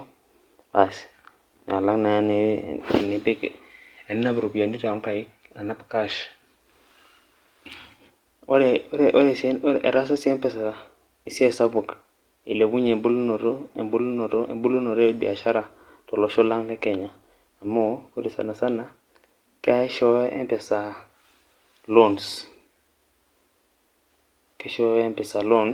aas alang na tenepik irpiyani tonkaik anap cash ore esiai etaasa si mpesa esiaai sapuk ilepunye embulunoto e biashara tolosho lang lekenya amu ore sanisana kishooyo empesa loans kishooyo empesa loans[vs]